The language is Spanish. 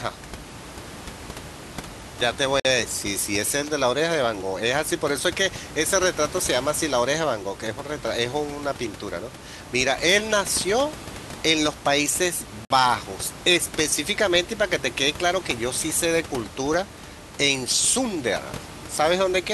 Ya te voy a decir, si es el de la oreja de Van Gogh, es así, por eso es que ese retrato se llama así, la oreja de Van Gogh, que es un retrato, es una pintura, ¿no? Mira, él nació en los Países Bajos, específicamente, y para que te quede claro que yo sí sé de cultura, en Sunderland. ¿Sabes dónde